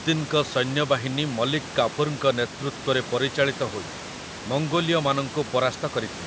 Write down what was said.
ସୈନ୍ୟବାହିନୀ ମଲିକ୍ କାଫୁର୍‌ଙ୍କ ନେତୃତ୍ୱରେ ପରିଚାଳିତ ହୋଇ, ମଙ୍ଗୋଲୀୟମାନଙ୍କୁ ପରାସ୍ତ କରିଥିଲେ